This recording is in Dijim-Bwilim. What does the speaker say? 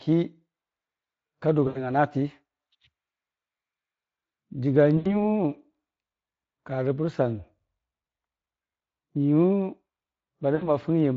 ki kadaʊ ga nəngangə naati, jəga nyuiiwʊ karə bərsan nyuiiwʊ ba ba fʊng